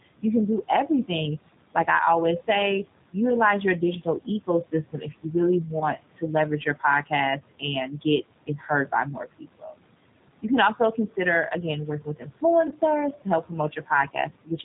You can do everything. Like I always say, utilize your digital ecosystem if you really want to leverage your podcast and get it heard by more people. You can also consider, again, working with influencers to help promote your podcast, whichever